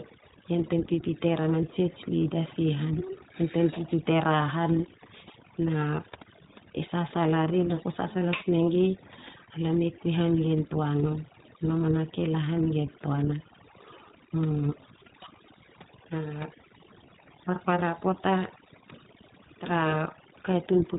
yantuei pipite ru church leaders i han. yantuei pipite ra han bte sasala ri na kue sasala smengi alam e kui hangen tua num. mamana kela hangen tuana. A parpara poata tra u katun puts